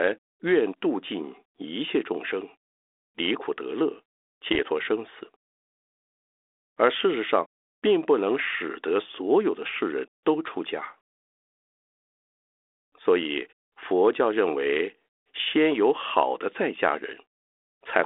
愿度尽。一切众生离苦得乐，解脱生死，而事实上并不能使得所有的世人都出家。所以佛教认为，先有好的在家人，才